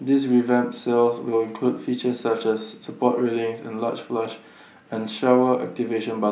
these revamped cells will include features such as support railings and large flush and shower activation